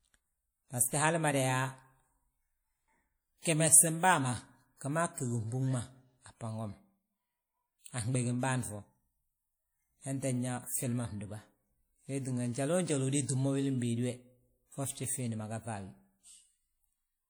Basgo hal ma yaa, gimegesin bàa ma, gimaa gi ginbúŋ ma a fbango ma. A fnɓigin bâan fo. Yenten nyaa ffili fndúba, wee tínga njaloo njali udéti mo wilin béedi we, fo fjif fiindi ma gaŧa a wi.